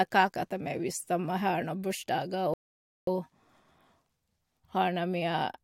kaker ta meg hvis dem har noe bursdager og har noe mye